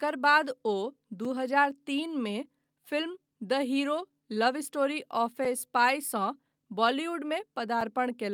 एकर बाद ओ दू हजार तीन मे film the hero love story of a spy सँ बॉलीवुडमे पदार्पण